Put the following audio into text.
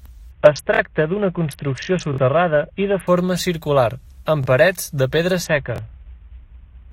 Es tracta d'una construcció soterrada i de forma circular, amb parets de pedra seca.